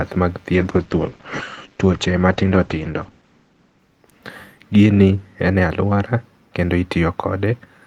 yath mag thiedho thuol tuoche matindo tindo. Gini en e aluora kendo itiyo kode